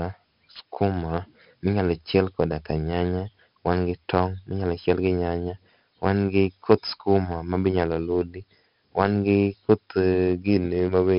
skuma minyalo chiel koda ka nyanya, wan gi tong' minyalo chiel gi nyanya. Wan gi koth skuma mabe inyalo ludi, wan gi koth gine mabe